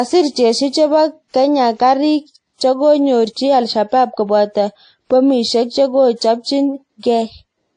Kasir jeshi chepo Kenya kariik chekonyorchi Alshabaab kopoto pomishek chekochopchin gei